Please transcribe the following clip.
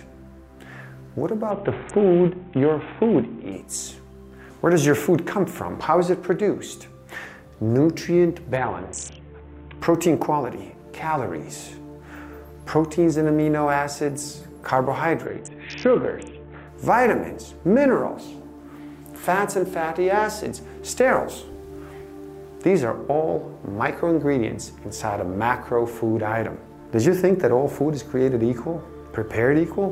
What about the food your food eats? Where does your food come from? How is it produced? Nutrient balance, protein quality, calories, proteins and amino acids, carbohydrates, sugars, vitamins, minerals, fats and fatty acids, sterols, these are all micro ingredients inside a macro food item. Did you think that all food is created equal, prepared equal?